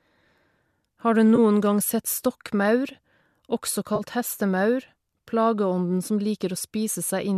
Har du noen gang sett stokkmaur, også kalt hestemaur, plageånden som liker å spise seg inn